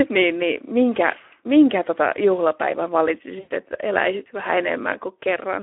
niin, niin minkä minkä tota juhlapäivän valitsisit, että eläisit vähän enemmän kuin kerran